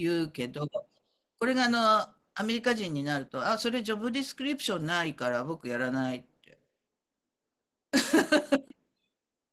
言うけど、これがあの、アメリカ人になると、あ、それジョブディスクリプションないから僕やらないって。